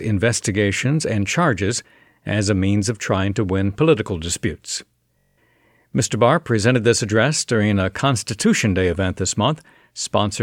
investigations and charges as a means of trying to win political disputes. Mr. Barr presented this address during a Constitution Day event this month, sponsored